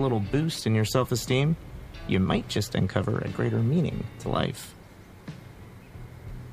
little boost in your self-esteem, you might just uncover a greater meaning to life.